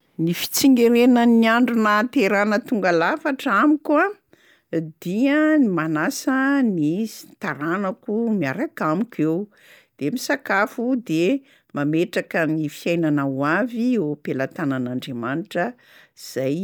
Ny fitsengeranan'ny andro nahaterahana tonga lafatra amiko a dia ny manasa ny s- taranako miaraka amiko eo, de misakafo de mametraka ny fiainana ho avy eo am-pelatanan'Andriamanitra zay